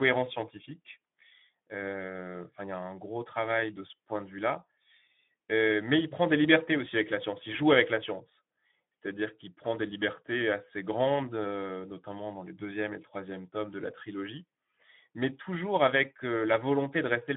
cohérence scientifique. Euh, enfin, il y a un gros travail de ce point de vue-là. Euh, mais il prend des libertés aussi avec la science. Il joue avec la science. C'est-à-dire qu'il prend des libertés assez grandes, euh, notamment dans le deuxième et le troisième tome de la trilogie mais toujours avec la volonté de rester le